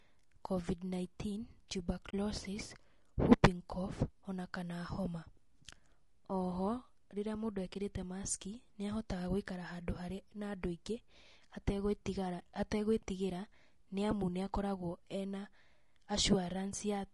Covid 19,tuberculosis, whooping cough ona kana homa, oho rĩrĩa mũndũ ekĩrĩte maski nĩahotaga gwĩkara harĩa hena andũ aingĩ hatĩgwĩtigĩra nĩamu nĩakoragwa ena assurance ya